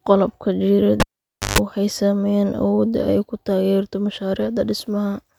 Qalabka jireed waxay saameeyaan awoodda ay ku taageerto mashaariicda dhismaha.